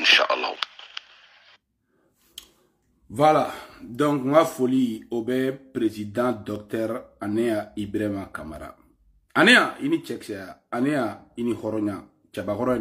Inch'Allah. Voilà, donc ma folie obé président docteur Anéa Ibrahima Kamara. Anéa, ini cheksia, Anéa, ini horonya, chabahora